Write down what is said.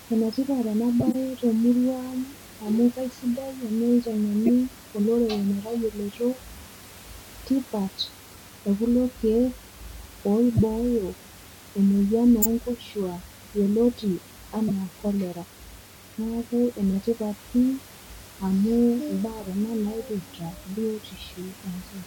Enetipat ena baye temurua ang' amu aisidai teneiteng'eni olorere metayioloito tipat e kulo keek oibooyo emuoyian oonkoshua yoloti anaa kolera, neaku enetipat pii amu imbaa kuna napirita biotisho enche.